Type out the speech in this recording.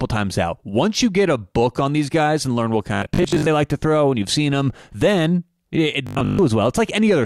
times out. Once you get a book on these guys and learn what kind of pitches they like to throw and you've seen them, then Eh, they don't do as well. It's like any other